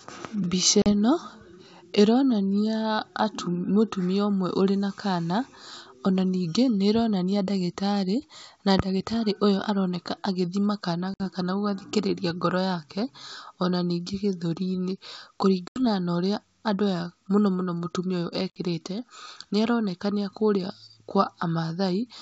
Mbica ĩno, ĩronania mũtumia ũmwe, ũrĩ na kana, ona ningĩ nĩ ĩronania ndagĩtarĩ, na ndagĩtarĩ ũyũ aroneka agĩthima kana gaka na gũgathikĩrĩria ngoro yake, ona ningĩ gĩthũri-inĩ. Kũringana na ũrĩa andũ aya mũno mũno mũtumia ũyũ ekĩrĩte, nĩ aroneka nĩ a kũrĩa kwa a mathai,